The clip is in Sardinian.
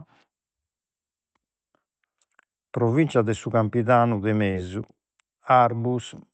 Provìncia de su Campidanu de Mesu Arbus